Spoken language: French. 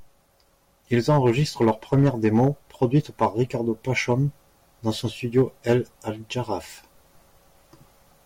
Ils enregistrent leur première démo, produite par Ricardo Pachón dans son studio El Aljarafe.